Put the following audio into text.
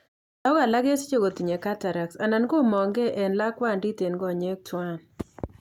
Lagok alak kesiche kotinye cataracts anan komong'kei en lakwandit en konyek twan